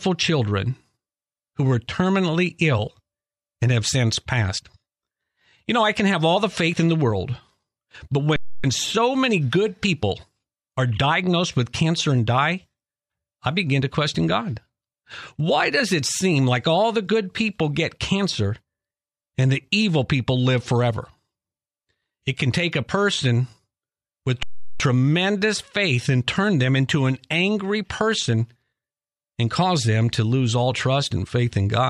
children who were terminally ill and have since passed. You know, I can have all the faith in the world, but when so many good people are diagnosed with cancer and die, I begin to question God. Why does it seem like all the good people get cancer and the evil people live forever? It can take a person with tremendous faith and turn them into an angry person and cause them to lose all trust and faith in God.